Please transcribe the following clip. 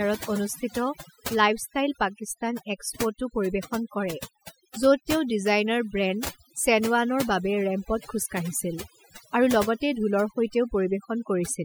চেণ্টাৰত অনুষ্ঠিত লাইফষ্টাইল পাকিস্তান এক্সপ'তো পৰিৱেশন কৰে, য'ত তেওঁ ডিজাইনাৰ ব্ৰেণ্ড চেনৱানৰ বাবে ৰেম্পত খোজ কাঢ়িছিল আৰু লগতে ঢোলৰ সৈতেও পৰিৱেশন কৰিছিল।